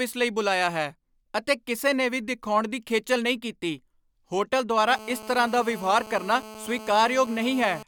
ਲਈ ਬੁਲਾਇਆ ਹੈ, ਅਤੇ ਕਿਸੇ ਨੇ ਵੀ ਦਿਖਾਉਣ ਦੀ ਖੇਚਲ ਨਹੀਂ ਕੀਤੀ! ਹੋਟਲ ਦੁਆਰਾ ਇਸ ਤਰ੍ਹਾਂ ਦਾ ਵਿਵਹਾਰ ਕਰਨਾ ਸਵੀਕਾਰਯੋਗ ਨਹੀਂ ਹੈ।